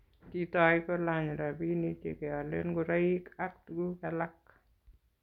kiitou kulany robini che kiolen ngoroik ak tuguk alak